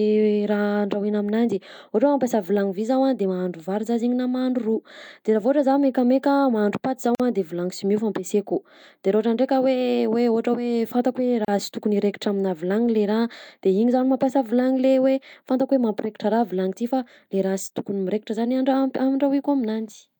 raha andrahoina aminanjy, ohatra hoe mampiasa vilagny vy zao a de mahandro vary za zaigny na mahandro ro, de raha vao ohatra za maikamaika mahandro paty zaho a de vilagny sy miofo ampiasaiko, de raha ohatra ndraika hoe hoe ohatra hoe fantaka hoe raha sy tokony hiraikitra aminà vilagny le raha de igny zany mampiasa vilagny le hoe fantako hoe mampiraikitra raha vilagny ty fa le raha sy tokony miraikitra zany andra- amp- andrahoiko aminanjy.